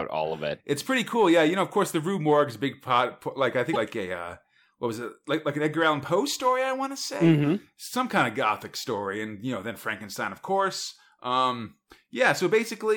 all of it. It's pretty cool. Yeah. You know, of course, the Rue Morgue's big pot, like, I think like a, uh, what was it like like an Edgar Allan Poe story? I want to say mm-hmm. some kind of gothic story, and you know then Frankenstein, of course. Um, yeah, so basically,